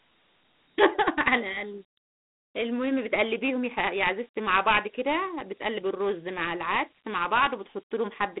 على قلبي المهم بتقلبيهم يا ح- يا عزيزتي مع بعض كده بتقلب الرز مع العدس مع بعض وبتحط لهم حبه